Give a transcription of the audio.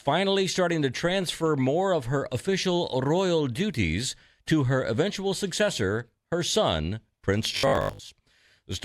finally starting to transfer more of her official royal duties to her eventual successor, her son, Prince Charles. The